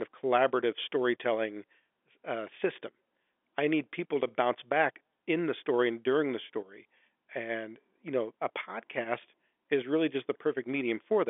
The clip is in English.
of collaborative storytelling uh, system. I need people to bounce back in the story and during the story. And, you know, a podcast is really just the perfect medium for